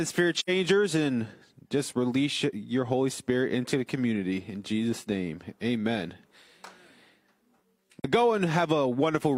atmosphere changers and just release your Holy Spirit into the community. In Jesus' name, amen. Now go and have a wonderful